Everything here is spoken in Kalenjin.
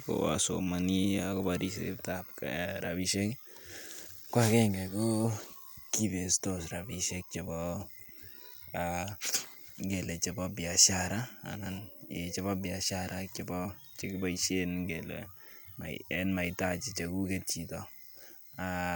anetgeiasomani akobo ribsetab rapishek, ko agenge kipesos rapishek chebo ngele chebo biashara ak chekiboishe eng ngele maitaji chekuget chito